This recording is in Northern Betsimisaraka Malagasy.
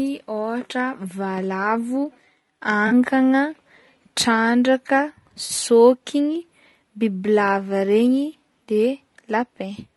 ôhatra: valavo, ankana, trandraka, sôkiny, bibilava regny, de lapin.